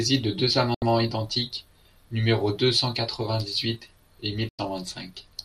saisie de deux amendements identiques, numéros deux cent quatre-vingt-dix-huit et mille cent vingt-cinq.